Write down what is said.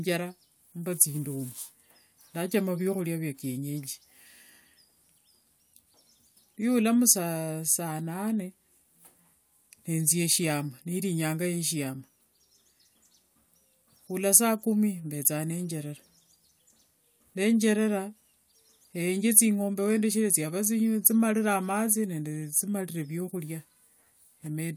nomba thinduma, ndachama vyakhuria vyakienjeji, yula musa nane nenzia shiama niri inyanga ya shiama, khula sa kumi embethanga nenjerera, nenjerera eenge thingombe wendeshera, thiava nithireshere amathi nde vyokhuria, emeteo